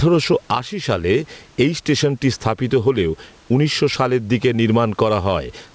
আঠেরোশো আশি সালে এই স্টেশনটি স্থাপিত হলেও উনিশশো সালের দিকে নির্মাণ করা হয়